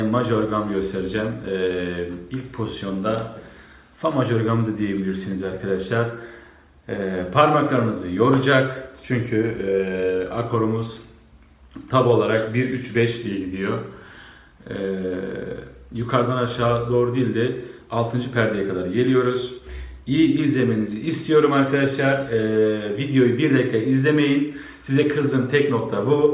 majör gam göstereceğim. E, ilk pozisyonda fa majör gam da diyebilirsiniz arkadaşlar. E, parmaklarınızı yoracak çünkü e, akorumuz tab olarak 1-3-5 diye gidiyor. E, yukarıdan aşağı doğru değil de 6. perdeye kadar geliyoruz iyi izlemenizi istiyorum arkadaşlar. Ee, videoyu bir dakika izlemeyin. Size kızdığım tek nokta bu.